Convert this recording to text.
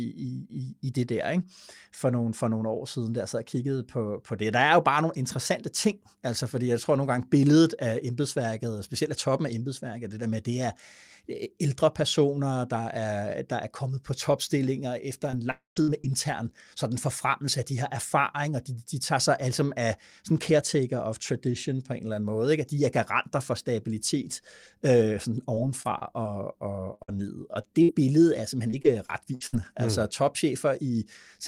i, i det der, ikke? For, nogle, for nogle år siden, der så jeg kiggede på, på det. Der er jo bare nogle interessante ting, altså, fordi jeg tror nogle gange billedet af embedsværket, specielt af toppen af embedsværket, det der med, det er, ældre personer, der er, der er kommet på topstillinger efter en lang tid med intern sådan forfremmelse af de her erfaringer. De, de tager sig altså af sådan caretaker of tradition på en eller anden måde. Ikke? At de er garanter for stabilitet øh, sådan ovenfra og, og, og ned. Og det billede er simpelthen ikke retvisende. Mm. Altså topchefer i